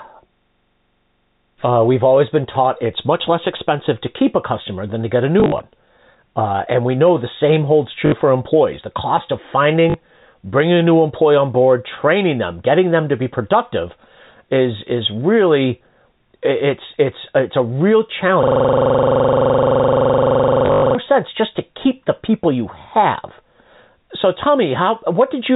uh, we've always been taught it's much less expensive to keep a customer than to get a new one. Uh, and we know the same holds true for employees. The cost of finding, bringing a new employee on board, training them, getting them to be productive is is really it's it's it's a real challenge, more sense just to keep the people you have so tell me, how what did you